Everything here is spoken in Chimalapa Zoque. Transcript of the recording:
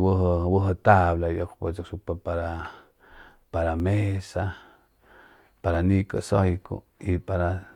wʉjʉ tabla hʉy ʉcupachʉcsucpa para para mesa para nicʉsʉytcuy y para